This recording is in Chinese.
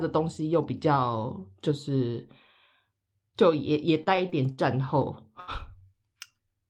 的东西又比较就是，就也也带一点战后。